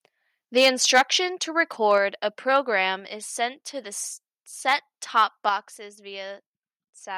The instruction to record a programme is sent to the set-top boxes via